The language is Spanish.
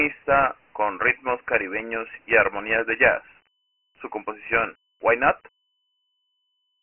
pianista con ritmos caribeños y armonías de jazz; su composición Why not!